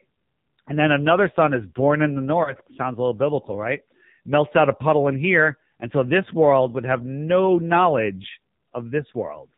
And then another sun is born in the north. Sounds a little biblical, right? Melts out a puddle in here. And so this world would have no knowledge of this world.